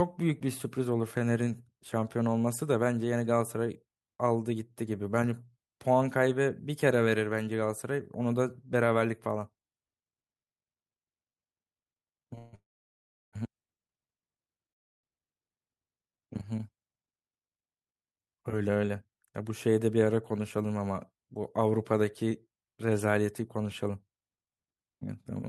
çok büyük bir sürpriz olur Fener'in şampiyon olması da bence yani Galatasaray aldı gitti gibi. Bence puan kaybı bir kere verir bence Galatasaray. Onu da beraberlik falan. Hı hı, hı hı. Öyle öyle. Ya bu şeyi de bir ara konuşalım ama bu Avrupa'daki rezaleti konuşalım. Ya, tamam